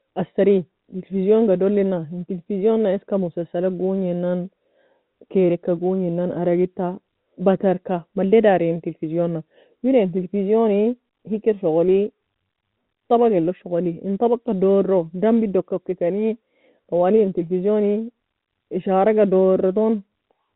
Assari television ga dulina en television eaka مسلسل ga gunge nan kaire eka gunge nan aragid ta buter ka mulay dari en television la. Wida en television hikr shoguli طبق log shoguli en طبق ka duro dumbi la koki kani twali en telvisoonاشارة ga duro tone